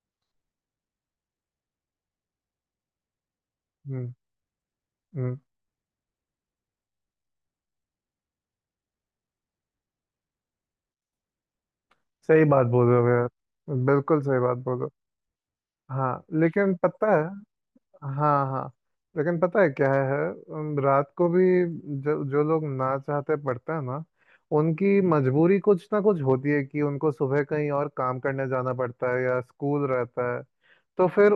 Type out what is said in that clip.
हम्म हम्म सही बात बोल रहे हो यार बिल्कुल सही बात बोल रहे हो हाँ लेकिन पता है हाँ हाँ लेकिन पता है क्या है अम, रात को भी जो जो लोग ना चाहते पढ़ते हैं ना उनकी मजबूरी कुछ ना कुछ होती है कि उनको सुबह कहीं और काम करने जाना पड़ता है या स्कूल रहता है तो फिर